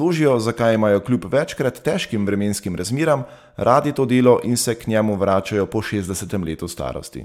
razložijo, zakaj imajo kljub večkrat težkim vremenskim razmeram radi to delo in se k njemu vračajo po šestdesetem letu starosti.